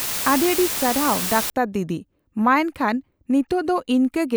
ᱟᱹᱰᱤᱼᱟᱹᱰᱤ ᱥᱟᱨᱦᱟᱣ ᱰᱟᱠᱛᱟᱨ ᱫᱤᱫᱤ᱾ ᱢᱟ ᱮᱱᱠᱷᱟᱱ ᱱᱤᱛᱳᱜ ᱫᱚ ᱤᱱᱠᱟᱹ